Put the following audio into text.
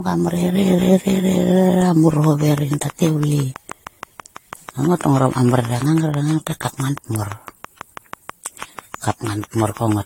kam rere, rere, rere, a mur hover ta tngai vle. He ngot ngorom kam rere ngang, rere ngang te kapngan pmor. Kapngan pmor ko ngot